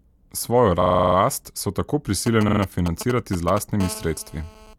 Svojo rast so tako prisiljena financirati z lastnimi sredstvi.